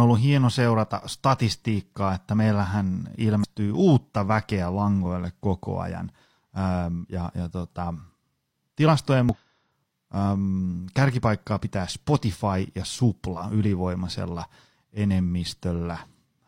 ollut hieno seurata statistiikkaa, että meillähän ilmestyy uutta väkeä langoille koko ajan. Ja, ja tota, tilastojen äm, kärkipaikkaa pitää Spotify ja Supla ylivoimaisella enemmistöllä –